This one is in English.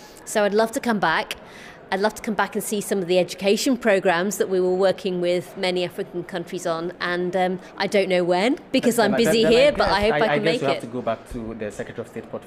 So I'd love to come back. I'd love to come back and see some of the education programs that we were working with many African countries on, and um, I don't know when because I'm busy here, I guess, but I hope I, I can I make it. I guess you have to go back to the Secretary of State